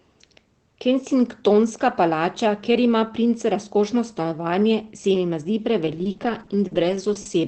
Kensingtonska palača, kjer ima princ razkošno stanovanje, se jima zdi prevelika in brezosebna.